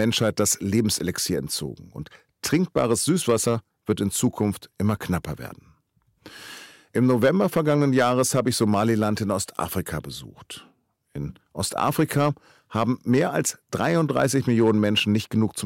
Menschheit das Lebenselixier entzogen und trinkbares Süßwasser wird in Zukunft immer knapper werden. Im November vergangenen Jahres habe ich Somaliland in Ostafrika besucht. In Ostafrika haben mehr als 33 Millionen Menschen nicht genug zum